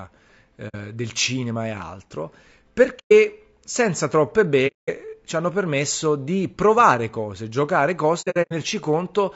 eh, del cinema e altro, perché senza troppe beghe ci hanno permesso di provare cose, giocare cose e renderci conto